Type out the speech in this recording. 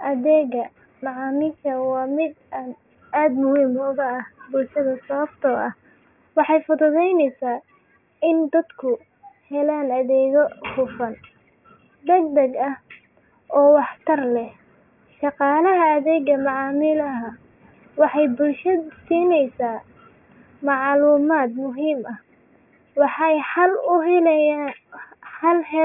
adeegga macaamiisha waa mid aad muhiim ugu ah bulshada sababtoo ah waxay fududeyneysaa in dadku helaan adeeg hufan, degdeg ah, oo waxtar leh. Shaqaalaha adeegga macaamiisha waxay bulshada siiyaan macluumaad muhiim ah, waxayna xal u